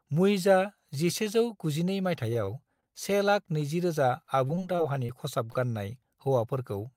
मुइजआ 1192 माइथायाव 120,000 आबुं दावहानि खसाब गान्नाय हौवाफोरखौ